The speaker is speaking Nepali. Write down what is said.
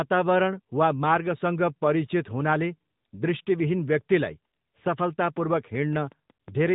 वातावरण वा मार्गसँग परिचित हुनाले दृष्टिविहीन व्यक्तिलाई सफलतापूर्वक हिँड्न धेरै